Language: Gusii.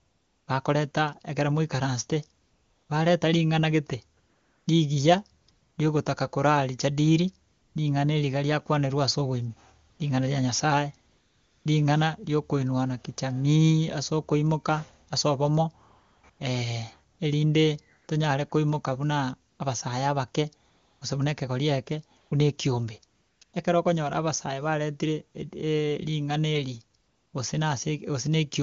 bakoreta ekero moikaransete bareta ring'ana gete rigiya, riogokotaka kora rijadiri ring'ana erio iga riakwanerwa ase oboime ring'ana ria nyasaye, ring'ana ria okoinuana kijamii ase okimoka ase obomo erinde tonyare koimoka buna abasaya abake gose buna ekegori egeke, buna ekiombe. Ekero okonyora abasae baretire ring'ana eri gose na ase gose na ekiombe.